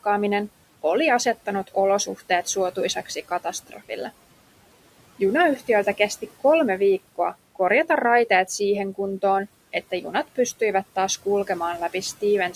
hakkaaminen oli asettanut olosuhteet suotuisaksi katastrofille. Junayhtiöltä kesti kolme viikkoa korjata raiteet siihen kuntoon, että junat pystyivät taas kulkemaan läpi